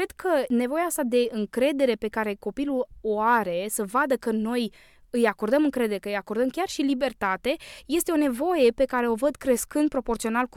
că nevoia asta de încredere pe care copilul o are, să vadă că noi îi acordăm încredere, că îi acordăm chiar și libertate, este o nevoie pe care o văd crescând proporțional cu